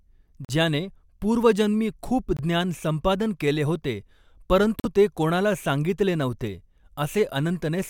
ज्याने पूर्वजन्मी खूप ज्ञान संपादन केले होते, परंतु ते कोणाला सांगितले नव्हते असे अनंतने